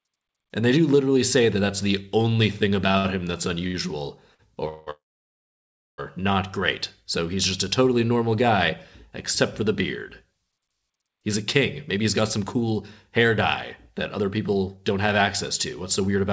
And they do literally say that that's the only thing about him that's unusual or not great, so he's just a totally normal guy, except for the beard. He's a king. Maybe he's got some cool hair dye that other people don't have access to. What's so weird